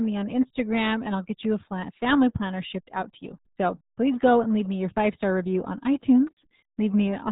me on Instagram, and I'll get you a family planner shipped out to you. So please go and leave me your five star review on iTunes. Leave me an